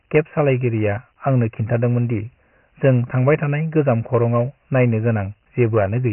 केब सालायगिरिया आंनो खिन्थादोंमोन दि जों थांबाय थानाय गोजाम खरंआव नायनो गोनां जेबोआनो